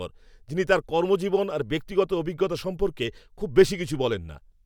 যিনি তাঁর কর্মজীবন আর ব্যক্তিগত অভিজ্ঞতা সম্পর্কে খুব বেশি কিছু বলেন না।